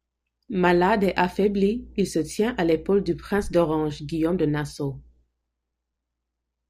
Malade et affaibli, il se tient à l’épaule du prince d’Orange, Guillaume de Nassau.